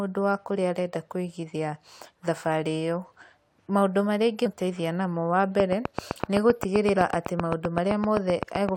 mũndũ wa kũrĩa arenda kũigithia thabarĩ ĩyo. Maũndũ marĩa ingĩmũteithia namo wa mbere, nĩ gũtigĩrĩra atĩ maũndũ marĩa mothe